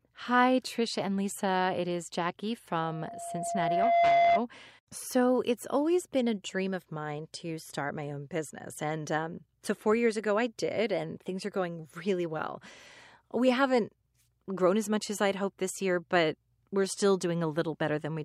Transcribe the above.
Hi, Tricia and Lisa. It is Jackie from Cincinnati, Ohio. So, it's always been a dream of mine to start my own business. And um, so, four years ago, I did, and things are going really well. We haven't grown as much as I'd hoped this year, but we're still doing a little better than we